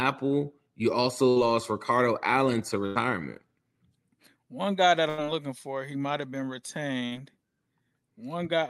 Apple. You also lost Ricardo Allen to retirement. One guy that I'm looking for, he might have been retained. One guy,